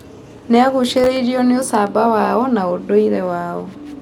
Nĩ aagucĩrĩirio nĩ ũcamba wao na ũndũire wao.